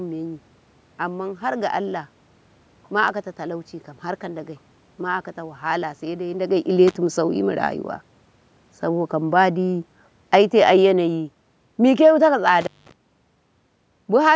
menyi amman harga Allah ma'akata talaucikam harka Ndagei ma'akata wahala saidai Ndagei iletum saukima rayuwa saboka Nbadi aite aiyanayii mike itaka tsada Baharima